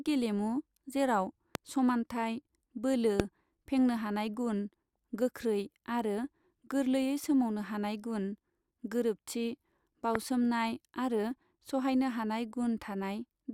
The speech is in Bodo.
गेलेमु, जेराव समान्थाय, बोलो, फेंनो हानाय गुन, गोख्रै आरो गोरलैयै सोमावनो हानाय गुन, गोरोबथि, बाउसोमनाय आरो सहायनो हानाय गुन थानाय